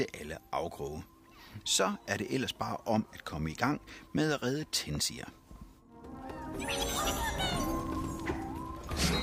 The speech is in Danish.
alle afgrove. Så er det ellers bare om at komme i gang med at redde Tensier.